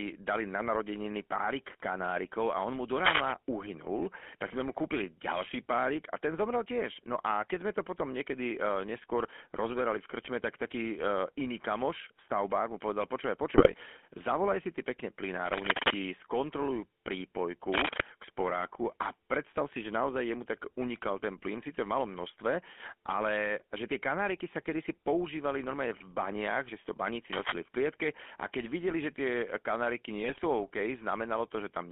dali na narodeniny párik kanárikov a on mu do rána uhynul, tak sme mu kúpili ďalší párik a ten zomrel tiež. No a keď sme to potom niekedy uh, neskôr rozberali v krčme, tak taký uh, iný kamoš, stavbár, mu povedal, počúvaj, počúvaj, zavolaj si ty pekne plinárov, nech ti skontrolujú prípojku k sporáku a predstav si, že naozaj jemu tak unikal ten plyn, síce v malom množstve, ale že tie kanáriky sa kedysi používali normálne v baniach, že si to baníci nosili v klietke a keď videli, že tie kanáriky nie sú OK, znamenalo to, že tam